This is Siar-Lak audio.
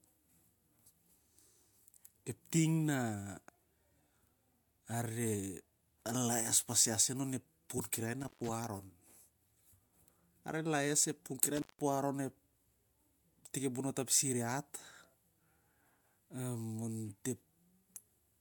ting na a re lala es pas iau sen onep pukun kirai na puar on, a re lala es pas ep pukun kirai puar on, ep tik ep bonot arpipisir i aht am on eo